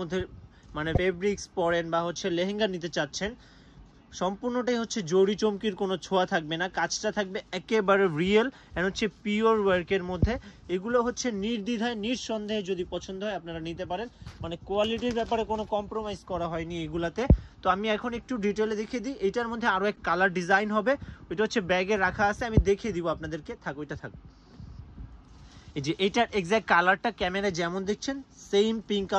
মধ্যে মানে ফেব্রিক্স পরেন বা হচ্ছে লেহেঙ্গা নিতে চাচ্ছেন সম্পূর্ণটাই হচ্ছে জরি চমকির কোনো ছোঁয়া থাকবে না কাজটা থাকবে একেবারে রিয়েল অ্যান্ড হচ্ছে পিওর ওয়ার্কের মধ্যে এগুলো হচ্ছে নির্দ্বিধায় নিঃসন্দেহে যদি পছন্দ হয় আপনারা নিতে পারেন মানে কোয়ালিটির ব্যাপারে কোনো কম্প্রোমাইজ করা হয়নি এগুলাতে তো আমি এখন একটু ডিটেলে দেখিয়ে দিই এটার মধ্যে আরও কালার ডিজাইন হবে ওইটা হচ্ছে ব্যাগে রাখা আছে আমি দেখিয়ে দিব আপনাদেরকে থাক ওইটা থাক এই যে এটার এক্স্যাক্ট কালারটা ক্যামেরায় যেমন দেখছেন সেম পিঙ্ক